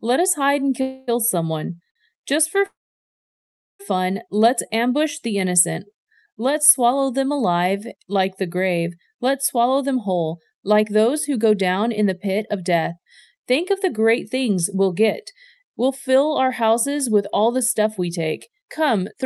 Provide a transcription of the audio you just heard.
Let us hide and kill someone. Just for fun, let's ambush the innocent. Let's swallow them alive like the grave. Let's swallow them whole, like those who go down in the pit of death. Think of the great things we'll get. We'll fill our houses with all the stuff we take. Come,